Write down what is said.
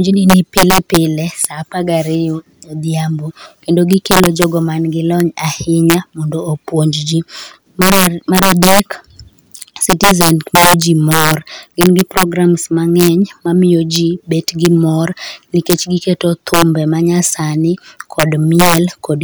puonjni ni pile pile e saa apar gariyo odgiambo kendo gikelo jogo man gilony ahinya mondo opuonj ji. Mar adek, Citizen miyo ji mor, gin gi programas mang#eny mamiyojki bet gimor nikech giketo thumbe manyasani kod miel kod